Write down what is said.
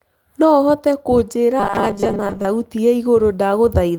no uhote kunjĩĩra anja na thaũti ya iguru ndagũthaĩtha